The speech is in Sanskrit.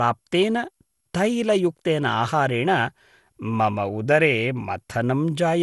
प्राप्तेन तैलयुक्तेन आहारेण मम उदरे मथनं